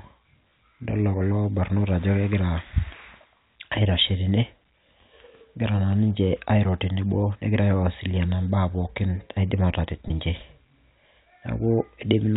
idolita kulo barnot ajo kegira aitashe tene egira naa ninche airo tenebo ngeira aiwasiliana imbaa pooki naidim aataret ninche neeku keidim